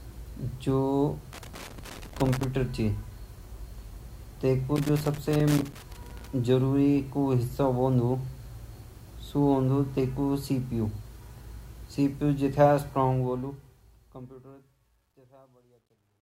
सबसे पेहली ता वेगु मॉनिटर वोंदु फिर वेगा बाद वेमा कीपैड वोन अर कीपैडआ आलावा वेमा सी. पी.यू वोंदु, सी. पी. यू वेई अर मैन मैन ता वे अर या अर फिर माउस भी वन अर मैन मैन ता कम्पूटरा इतिगे पार्ट वोन्दा।